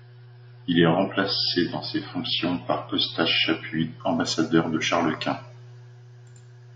Il est remplacé dans ses fonctions par Eustache Chappuis, ambassadeur de Charles Quint.